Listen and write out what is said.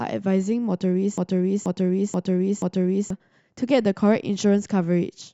advising motorists to get the correct insurance coverage